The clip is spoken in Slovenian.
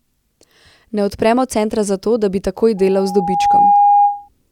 Ne odpremo centra zato, da bi takoj delal z dobičkom.